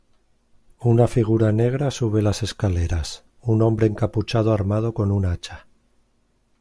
Una figura negra sube las escaleras: un hombre encapuchado armado con un hacha.